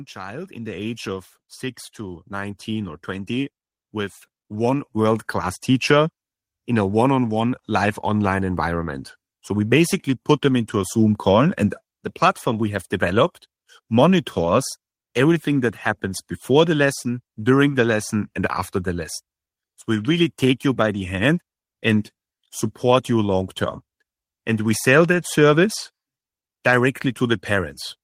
child in the age of six to 19 or 20 with one world class teacher in a one on one live online environment. So we basically put them into a Zoom call, and the platform we have developed monitors everything that happens before the lesson, during the lesson, and after the lesson. So we really take you by the hand and support you long term. And we sell that service directly to the parents.